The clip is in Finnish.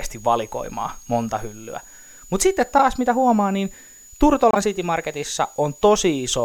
valikoimaa monta hyllyä. Mutta sitten taas mitä huomaa, niin Turtolan City Marketissa on tosi iso